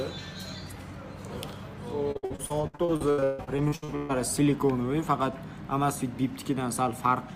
Xo'p, soatni o'zi remishoklari silikonovi, faqat amazfit bipnikidan sal farq